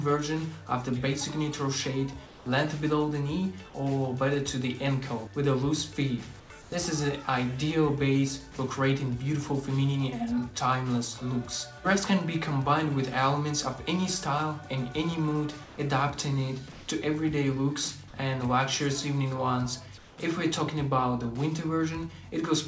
version of the basic neutral shade length below the knee or better to the ankle with a loose feed. This is an ideal base for creating beautiful feminine and timeless looks. Dress can be combined with elements of any style and any mood, adapting it to everyday looks and luxurious evening ones if we're talking about the winter version, it goes